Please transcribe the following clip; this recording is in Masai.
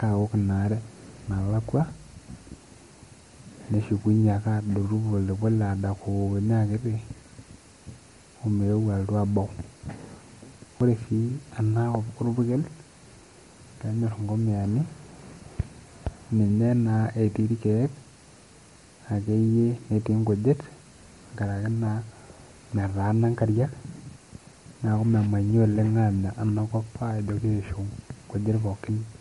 awok ina are nalakua neshukunyie ake alotu pole pole[ccs] adakunye akiti omeu alotu abau ore sii enakop orpurkel peenyorr inkomiyani ninye naa etii irkeek akeyie netii inkujit nkarake naa metaana inkariak niaku memamyi oleng anya enakop ajo kiishu inkujit pookin.